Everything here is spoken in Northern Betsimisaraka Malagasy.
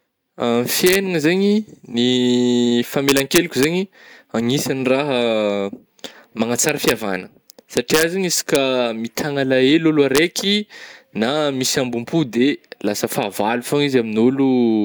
Fiaignana zegny, ny famelan-keloka zegny agnisan'ny raha manatsara fihavagnana satria zany izy ka mitagna alahelo ôlo araiky na misy ambopo de lasa fahavalo fô izy amin'ôlo